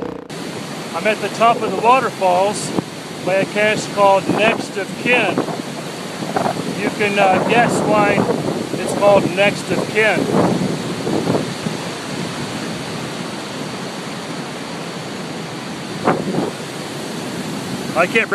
I'm at the top of the waterfalls by a cache called Next of Kin. You can uh, guess why it's called Next of Kin. I can't